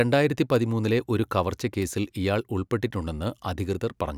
രണ്ടായിരത്തി പതിമൂന്നിലെ ഒരു കവർച്ചക്കേസിൽ ഇയാൾ ഉൾപ്പെട്ടിട്ടുണ്ടെന്ന് അധികൃതർ പറഞ്ഞു.